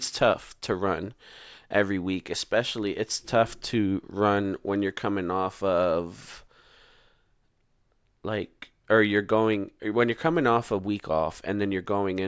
tough to run every week, especially it's tough to run when you're coming off of like or you're going when you're coming off a week off and then you're going